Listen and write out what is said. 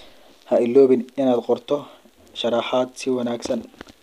Ha iloobin inaad qorto sharaxaad si wanagsan.